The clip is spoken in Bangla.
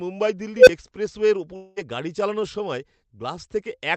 মুম্বই দিল্লি এক্সপ্রেসওয়ের ওপর দিয়ে গাড়ি চালানোর সময়, গ্লাস থেকে এক